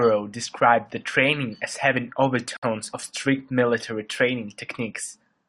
described the training as having overtones of strict military training techniques.